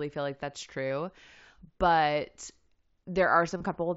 feel like that's true but there are some couple